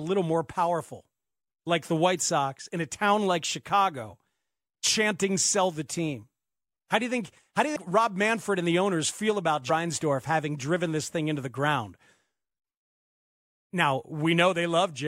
little more powerful, like the White Sox, in a town like Chicago, chanting sell the team? How do you think how do you Rob Manfred and the owners feel about Reinsdorf having driven this thing into the ground? Now, we know they love